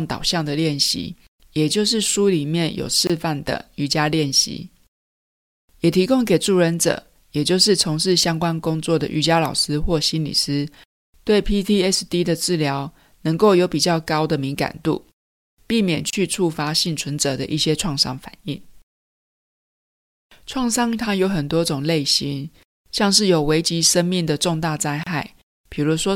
导向的练习，也就是书里面有示范的瑜伽练习。也提供给助人者，也就是从事相关工作的瑜伽老师或心理师，对 PTSD 的治疗能够有比较高的敏感度，避免去触发幸存者的一些创伤反应。创伤它有很多种类型，像是有危及生命的重大灾害，比如说